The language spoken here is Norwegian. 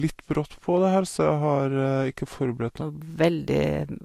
litt brått på, det her, så jeg har ikke forberedt noe veldig